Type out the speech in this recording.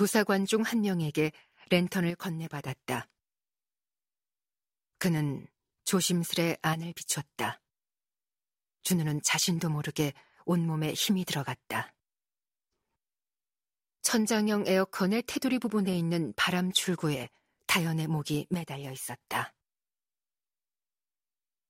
조사관 중 한 명에게 랜턴을 건네받았다. 그는 조심스레 안을 비췄다. 준우는 자신도 모르게 온몸에 힘이 들어갔다. 천장형 에어컨의 테두리 부분에 있는 바람 출구에 다연의 목이 매달려 있었다.